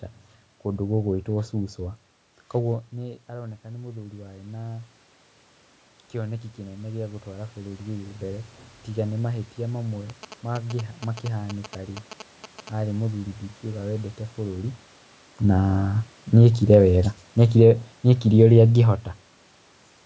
kũndũ gũgwĩtwo Suswa. Kwoguo nĩ, nĩaroneka nĩ mũthũri warĩ na kĩoneki kĩnene gĩa gũtwara bũrũri ũyũ mbere , tiga nĩ mahĩtia mamwe mangĩ, makĩhanĩkarĩ, arĩ mũthũri tũngiũga wendete bũrũri, na nĩekire wega. Nĩekire ũrĩa angĩhota.